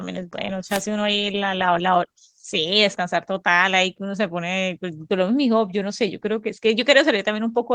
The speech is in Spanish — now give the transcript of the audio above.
también es bueno. O sea, si uno ahí la, la, la, sí, descansar total, ahí que uno se pone, pues, por lo menos mi hobby, yo no sé, yo creo que es que yo quiero salir también un poco